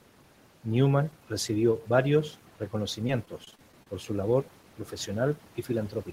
Newman recibió varios reconocimientos por su labor profesional y filantrópica.